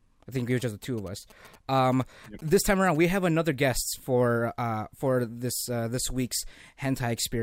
I think it was just the two of us. Um, yep. This time around, we have another guest for uh, for this uh, this week's hentai